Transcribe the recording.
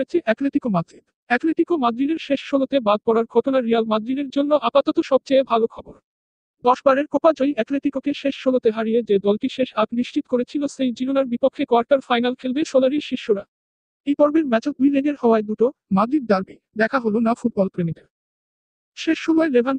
পড়েছে Atletico Madrid Atletico মাদ্রিদের শেষ ষোলোতে বাদ পড়ার ঘটনা রিয়াল মাদ্রিদের জন্য আপাতত সবচেয়ে ভালো খবর দশবারের কোপাজয়ী অ্যাথলেটিকোকে শেষ ষোলোতে হারিয়ে যে দলটি শেষ আগ নিশ্চিত করেছিল সেই জিরোনার বিপক্ষে কোয়ার্টার ফাইনাল খেলবে সোলারির শিষ্যরা এই পর্বের ম্যাচক দুই লেগের হওয়ায় দুটো মাদ্রিদ ডার্বি দেখা হলো না ফুটবল প্রেমীদের শেষ সময় লেভান